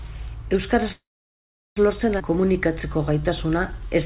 Euskaraz lortzen komunikatzeko gaitasuna ez